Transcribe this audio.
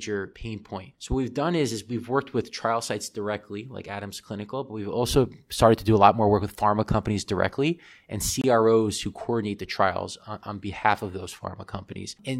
major pain point. So what we've done is, is we've worked with trial sites directly, like Adams Clinical, but we've also started to do a lot more work with pharma companies directly and CROs who coordinate the trials on, on behalf of those pharma companies. And